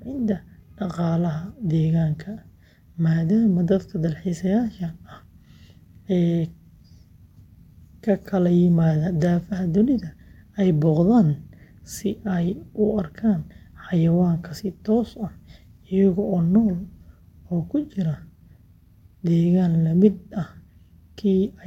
kobcinta dhaqaalaha deegaanka, maadaama dadka dalxiisayaasha ah ee ka kala yimaada daafaha dunida ay booqdaan si ay u arkaan xayawaankan si toos ah iyaga oo nool oo ku jira deegaan la mid ah kii